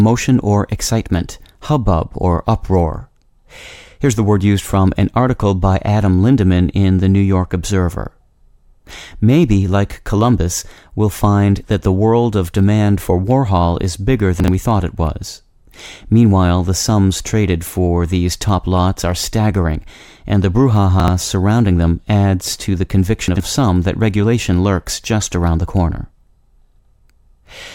commotion or excitement, hubbub or uproar. Here's the word used from an article by Adam Lindemann in the New York Observer. Maybe, like Columbus, we'll find that the world of demand for Warhol is bigger than we thought it was. Meanwhile, the sums traded for these top lots are staggering, and the brouhaha surrounding them adds to the conviction of some that regulation lurks just around the corner.